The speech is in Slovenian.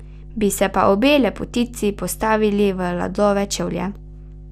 Bi se pa obe lepotici postavili v Ladove čevlje.